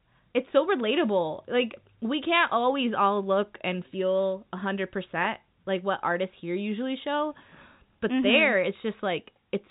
it's so relatable. Like we can't always all look and feel hundred percent like what artists here usually show. But mm-hmm. there it's just like it's